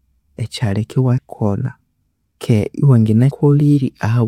ekyalheka iwakikolha keghe iwanginakikolhire ahabwa